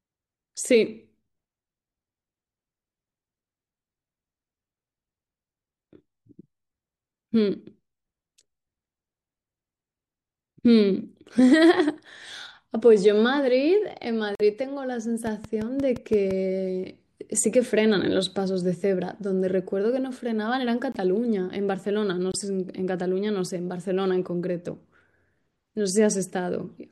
sí. Mm, mm. Ah, Pues yo en Madrid, en Madrid tengo la sensación de que sí que frenan en los pasos de cebra. Donde recuerdo que no frenaban era en Cataluña, en Barcelona, no sé, en, en Cataluña no sé, en Barcelona en concreto. No sé si has estado.